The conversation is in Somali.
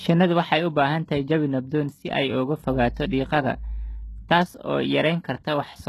Shinnidu waxay u baahan tahay jawi nabdoon si ay uga fogaato diiqada, taas oo yarayn karta wax